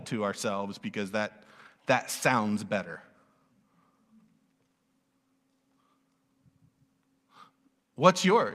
to ourselves because that, that sounds better. What's yours?